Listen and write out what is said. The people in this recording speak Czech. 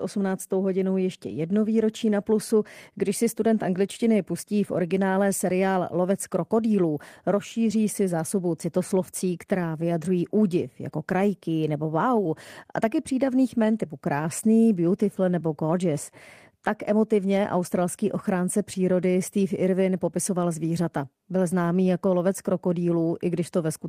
18. hodinou ještě jedno výročí na plusu. Když si student angličtiny pustí v originále seriál Lovec krokodýlů, rozšíří si zásobu citoslovcí, která vyjadřují údiv, jako krajky nebo wow, a taky přídavných jmen typu krásný, beautiful nebo gorgeous. Tak emotivně australský ochránce přírody Steve Irwin popisoval zvířata. Byl známý jako lovec krokodýlů, i když to ve